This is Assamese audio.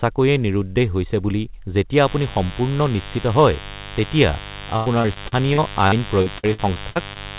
সঁচাকৈয়ে নিৰুদ্দেশ হৈছে বুলি যেতিয়া আপুনি সম্পূৰ্ণ নিশ্চিত হয়, তেতিয়া আপোনাৰ স্থানীয় আইন প্ৰয়োগকাৰী সংস্থাক সতৰ্ক